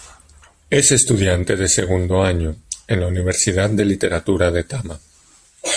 Es estudiante de segundo año en la universidad de Literatura de Tama.